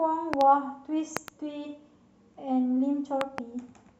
Kwong Wah Twisstii and Lim Chor Pee